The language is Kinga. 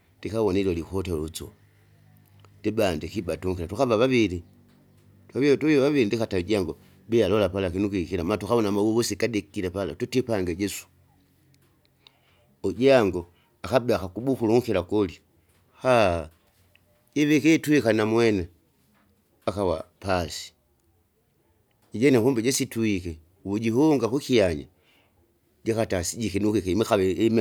ndikavone ilyo likotera ulusugu, ndiba ndikibatuke tukava vaviri, tuvi tuvie ndikata ijangu, bia lola pala kinuki kira matukavone amavuvusi kadekile pala tutie ipangi jisu, ujangu akabea akakubukula unkila kulya, jivi ikitwika namwene. Akawa pasi, ijene kumbe jisitwike, uvujihunga kukyanya, jikatasi jikinukiki imikave imepo